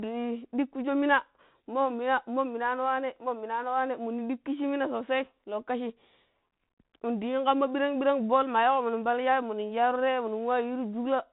ɗi ɗickijo minah "moh" mina, moh minano waneh mo minano waneh minu dickici minah sosai lokaci minun ɗu yun kamma ɓiranɓiran, mayiko minu pallu shappii munun ce tureh minun wa yiru jucla,